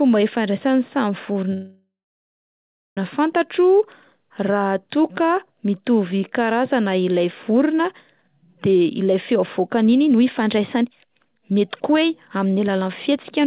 fomba ifandraisan'ny samy vorona fantatro, raha toa ka mitovy karazana ilay vorona de ilay feo avoakany iny no ifandraisany, mety koa hoe amin'ny alalan'ny fihetsika